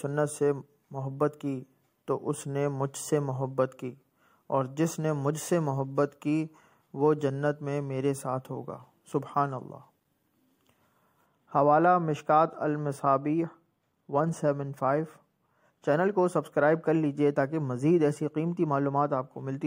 सुन्नत से मोहब्बत की तो उसने मुझसे मोहब्बत की और जिसने मुझसे मोहब्बत की वो जन्नत में मेरे साथ होगा सुबहान अल्लाह हवाला मिशकात अलमसाबी वन सेवन फाइव चैनल को सब्सक्राइब कर लीजिए ताकि मज़ीद ऐसी कीमती मालूम आपको मिलती